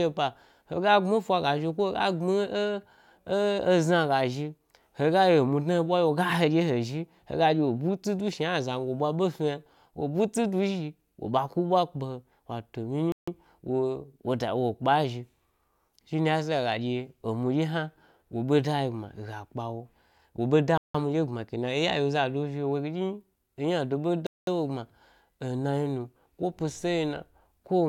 he ba, hega gbmi efa ga zhi ko hega, gbmi ẻ ẻ ezna gazhi hega yi emu dna he ɓwari’o woga he ɗye he zhi, hega ɗye wo bu tsi du shna azango ɓwa’ ɓe snu yna, wo ɓu tsi du zhi, wo ba ku ɓwa kpe he, wato mini, wo woda wo ekpa a zhi, shine yasa emu dye hna wo be dayi gbma yi ga kpa wo, wo ɓe dami ɗye bma ken a, e ya yiwu zado shi’o woɗye-ynado ɓe da wo gbma ena yinu, ko pisse yin a, ko